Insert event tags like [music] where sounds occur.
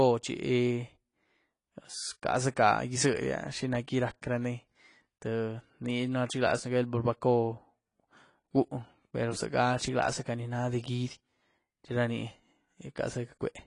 chi zcaszaca izyedia xinac´gí rac´raní, tïé ni [unintelligible] rchiglaza bel barbacoo gún, per ziega rchiglaz´zaca ní na de gyiéhd, ra ni-ni rcaza gac´be.